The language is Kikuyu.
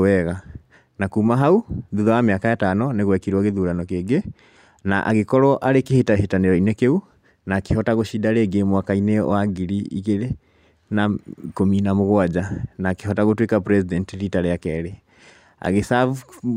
wega. Thutha wa mĩaka ĩtano nĩ gwekirwo gĩthurano kĩngĩ na agĩkorwo arĩ kĩhĩtahĩtanĩro-inĩ kĩu na akĩhota gũcinda rĩngĩ mwaka-inĩ wa ngiri igĩrĩ na ikũmi na mũgwanja, na akĩhota gũtwĩka president rita rĩa kerĩ. Agĩ serve